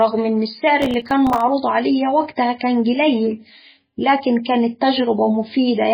رغم إن السعر اللي كان معروض عليا وقتها كان قليل لكن كانت تجربة مفيدة